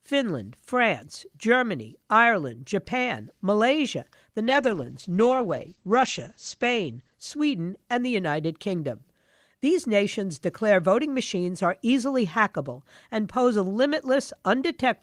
Finland, France, Germany, Ireland, Japan, Malaysia, the Netherlands, Norway, Russia, Spain, Sweden, and the United Kingdom. These nations declare voting machines are easily hackable and pose a limitless, undetectable,